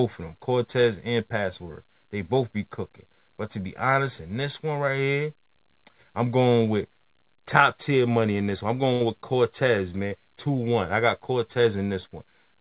both of them, Cortez and Password. They both be cooking. But to be honest, in this one right here, I'm going with top tier money in this one. I'm going with Cortez, man. 2 1. I got Cortez in this one.